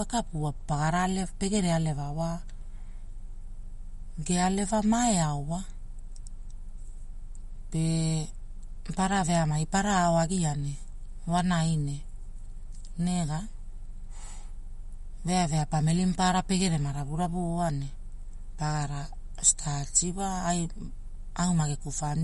Wakapu wa pagaral, pegere aleva wa. Gealave maeo wa. Pe, para veamai para aoagia ne, wanai ne, rega, vea vea pamili mapaara mape gere ravu ravu oa ne, pagara, staati wa, ai, au mageku famili